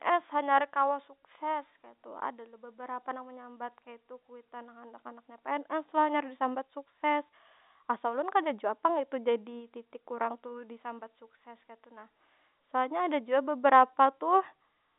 hanyar kawa sukses kaytu. Ada lo beberapa nang menyambat kaytu kuitan nang handak anaknya pns lah, hanyar disambat sukses. Asa ulun kada jua pang itu jadi titik urang tu disambat sukses kaytu nah. Soalnya ada jua beberapa tuh,